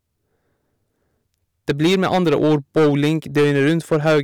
Det blir med andre ord bowling døgnet rundt for